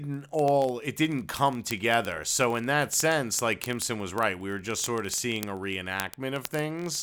didn't all it didn't come together. So in that sense, like Kimson was right, we were just sort of seeing a reenactment of things.